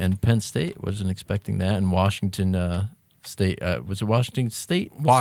and Penn State. Wasn't expecting that, and Washington uh, State uh, was it Washington State? Wa-